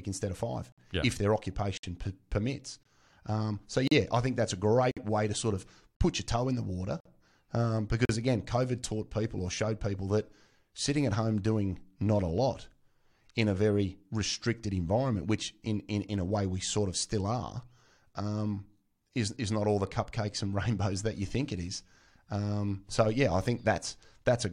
instead of five yeah. if their occupation p- permits. Um, so yeah, I think that's a great way to sort of put your toe in the water um, because again, COVID taught people or showed people that sitting at home doing not a lot in a very restricted environment, which in, in, in a way we sort of still are, um, is, is not all the cupcakes and rainbows that you think it is. Um, so yeah, I think that's that's a